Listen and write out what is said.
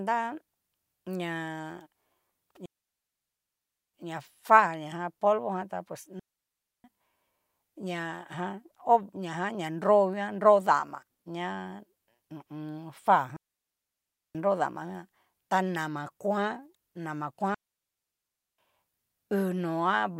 ta ña ña fá ñajan polvo jan tá pues ña. ajan ho ñajan ña nro nguan nro dama ña hu u un. fajan, nrodama ján, ta nama kuan mana kuan uu no'a